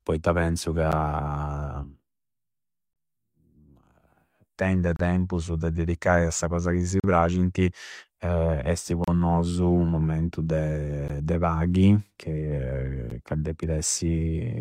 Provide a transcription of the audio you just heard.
poitta penzu ca tei de tempusu de dedicai a sa cosa ca si prascinti esti po nosu u momentu de, de paghi ca deppi d'essi